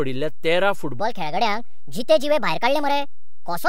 पडिल्ल्या तेरा फुटबॉल खेळगड्यांक जितेजिवे भायर काडले मरे, कसोच